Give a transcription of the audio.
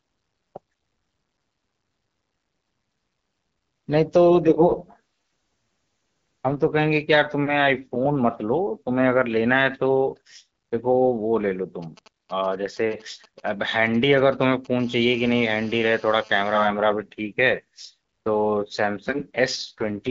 नहीं तो देखो हम तो कहेंगे कि यार तुम्हें आईफोन मत लो तुम्हें अगर लेना है तो देखो वो ले लो तुम आ, जैसे अब हैंडी अगर तुम्हें फोन चाहिए कि नहीं हैंडी रहे थोड़ा कैमरा वैमरा भी ठीक है तो सैमसंग एस ट्वेंटी